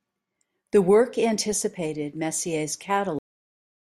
The work anticipated Messier's catalogue,